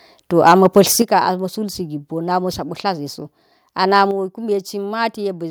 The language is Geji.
to an ma palsika a ma sul si gib mbo na mo sabot la ze so ama mo kume cin mati yek bi